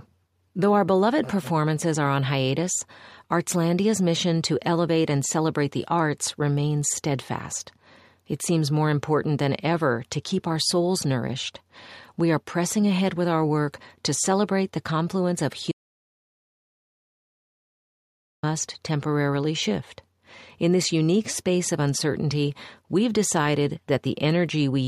Though our beloved performances are on hiatus, Artslandia's mission to elevate and celebrate the arts remains steadfast. It seems more important than ever to keep our souls nourished. We are pressing ahead with our work to celebrate the confluence of human must temporarily shift. In this unique space of uncertainty, we've decided that the energy we